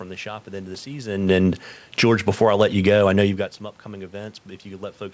from the shop at the end of the season. And George, before I let you go, I know you've got some upcoming events, but if you could let folks